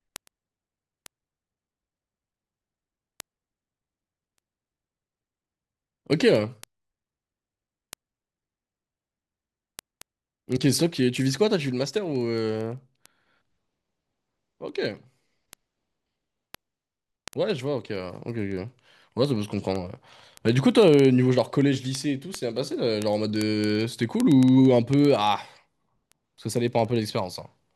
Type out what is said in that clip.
Ok, ouais. Ok, stop toi Tu vises quoi, toi? Tu vis le master ou... euh, Ok. Ouais, je vois, ok, ouais. ok, ok. Ouais, Ouais, ça peut se comprendre. ouais. Mais du coup, toi, euh, niveau genre collège, lycée et tout, c'est bien passé, là, genre en mode de... c'était cool ou un peu ah, parce que ça dépend un peu de l'expérience. Hein.